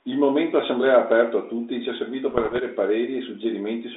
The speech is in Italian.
Il momento assemblea aperto a tutti ci è servito per avere pareri e suggerimenti su